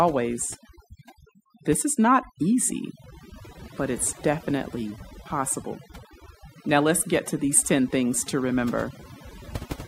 always, this is not easy, but it's definitely possible. Now, let's get to these 10 things to remember.